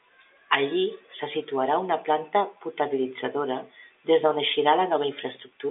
Allí se situarà una planta potabilitzadora des d'on eixirà la nova infraestructura